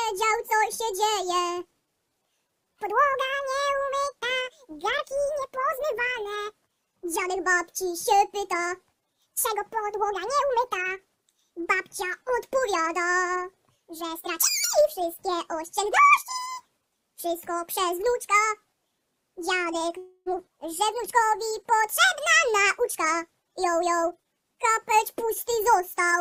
wiedział co się dzieje. Podłoga nie umyta, garki niepozmywane. Dziadek babci się pyta, czego podłoga nie umyta. Babcia odpowiada, że stracili wszystkie oszczędności. Wszystko przez wnuczka. Janek mówi, że wnuczkowi potrzebna nauczka. Jo, jo. kapeć pusty został.